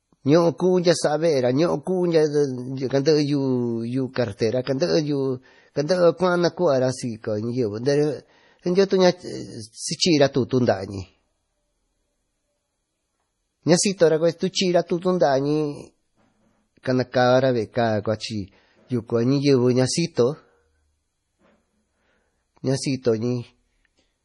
Ñoo cuú dyia saa veera ñoocuu cande yuú carretera candee cuaara nacuara si coyoña yeve dyee dyio tuñi siy chiyra tuú daañi ñasitora cue tusi chiyra tutu daañi canacabara veeca cuachi ñayeve ñasito